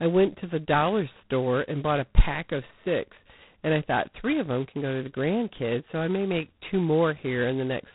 I went to the dollar store and bought a pack of six and I thought three of them can go to the grandkids. So I may make two more here in the next